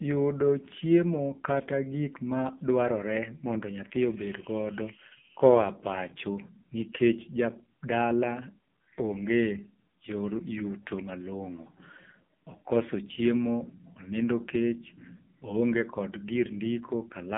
yudo chiemo kata gik madwarore mondo nyathi obed godo koa pacho nikech dala onge yor yuto malong'o okoso chiemo, onindo kech oonge kod gir ndiko, kalam,